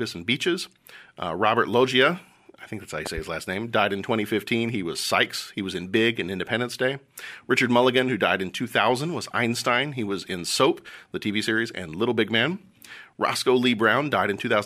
and Beaches. Uh, Robert Loggia I think that's how you say his last name, died in 2015. He was Sykes. He was in Big and Independence Day. Richard Mulligan, who died in 2000, was Einstein. He was in Soap, the TV series, and Little Big Man. Roscoe Lee Browne died in